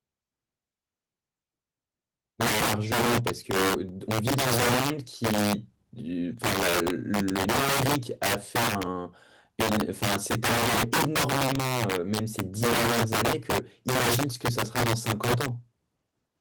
Ouais, largement, parce que on vit dans un monde qui, enfin, le, le numérique a fait un, une, enfin, s'est amélioré énormément, euh, même ces dix dernières années, que imagine ce que ça sera dans 50 ans.